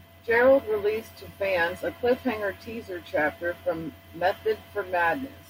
Gerrold released to fans a cliffhanger teaser chapter from "Method for Madness".